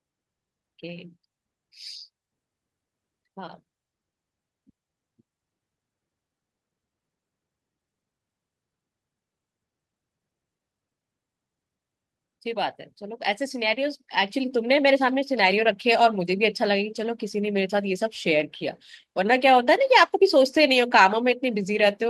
okay अच्छी बात है चलो ऐसे सिनेरियोस एक्चुअली तुमने मेरे सामने सिनेरियो रखे और मुझे भी अच्छा लगा कि चलो किसी ने मेरे साथ ये सब शेयर किया वरना क्या होता है ना कि आप कभी सोचते ही नहीं हो कामों में इतने बिजी रहते हो